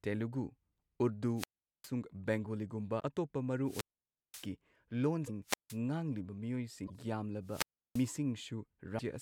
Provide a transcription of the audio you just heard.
ꯇꯦꯂꯨꯒꯨ, ꯎꯔꯗꯨ ꯑꯃꯁꯨꯡ ꯕꯦꯡꯒꯣꯂꯤꯒꯨꯝꯕ ꯑꯇꯣꯞꯄ ꯃꯔꯨꯑꯣꯏꯕ ꯂꯣꯟꯁꯤꯡ ꯉꯥꯡꯂꯤꯕ ꯃꯤꯑꯣꯏꯁꯤꯡꯒꯤ ꯌꯥꯝꯂꯕ ꯃꯤꯁꯤꯡꯁꯨ ꯔꯥꯖ꯭ꯌ